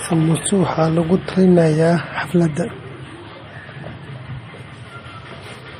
Samosas waxaa lagula talinayaa xafladaha.